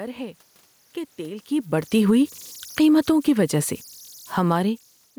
ڈر ہے کہ تیل کی بڑھی ہوئی قیمتوں کی وجہ سے ہمارے